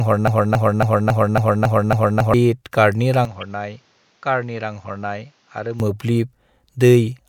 credit कार्डनि रां हरनाय, कारनि रां हरनाय, आरो मोब्लिब, दै